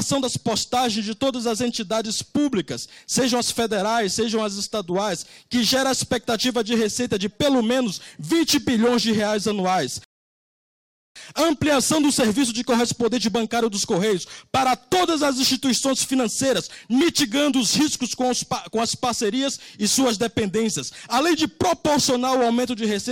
das postagens de todas as entidades públicas, sejam as federais, sejam as estaduais, que gera a expectativa de receita de pelo menos 20 bilhões de reais anuais. A ampliação do serviço de correspondente bancário dos Correios para todas as instituições financeiras, mitigando os riscos com, os, com as parcerias e suas dependências, além de proporcionar o aumento de receitas